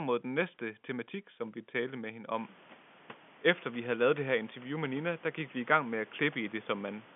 mod den næste tematik, som vi talte med hende om. Efter vi havde lavet det her interview med Nina, der gik vi i gang med at klippe i det, som man